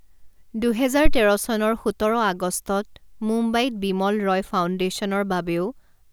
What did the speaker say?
দুহেজাৰ তেৰ চনৰ সোতৰ আগষ্টত মুম্বাইত বিমল ৰয় ফাউণ্ডেশ্যনৰ বাবেও